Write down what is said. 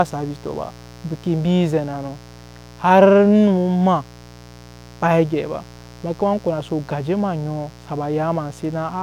services kɔ ba embiɛ zɛna nɔ har onum omaa ba egyɛi ba ma oŋɔ sa ya ma set na